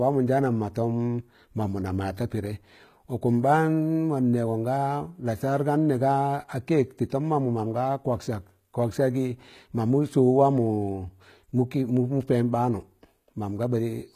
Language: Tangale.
wamọ njaanam ma tọm mamụ nam mọ yaaz ta pịrẹị ụkụm baan man nẹgọ nga a lassar gan nẹ gaa cakẹ tị tọm mamụ mam gaa kwaksak kwaksak gị mamụ sọụ wa mụ pẹyịn baanụ man ga bẹrị